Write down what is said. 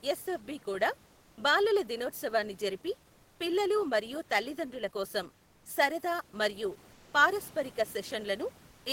SFB కూడా బాలల దినోత్సవాన్ని జరిపి, పిల్లలు మరియు తల్లిదండ్రుల కోసం సరదా మరియు పారస్పరిక సెషన్లను